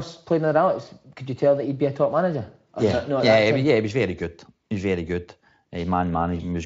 first played under Alex, could you tell that he'd be a top manager? yeah, no, yeah, he, yeah, he was very good. He was very good. His uh, man management was